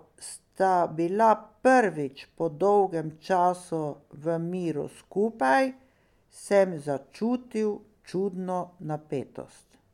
sva bila prvič po dolgem času v miru skupaj, sem začutil čudno napetost.